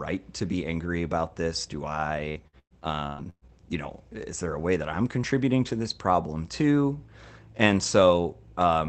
right to be angry about this? Do I, um, you know, is there a way that I'm contributing to this problem too? And so, um,